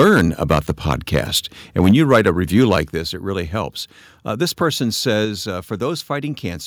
learn about the podcast. And when you write a review like this, it really helps. Uh, this person says, uh, for those fighting cancer